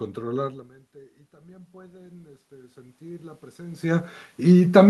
controlar la mente y también pueden este, sentir la presencia y también